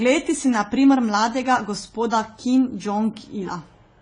Poglejte si na primer mladega gospoda Kim Džong Ila.